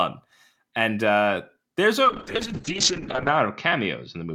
done and uh there's a there's a decent amount of cameos in the movie